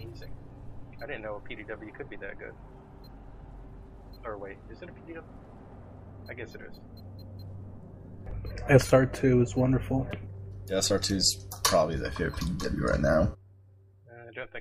amazing. I didn't know a PDW could be that good. Or wait, is it a PDW? I guess it is. SR2 is wonderful. Yeah, SR2 is probably the favorite PDW right now. I don't think